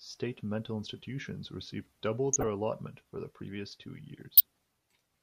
State mental institutions received double their allotment for the previous two years.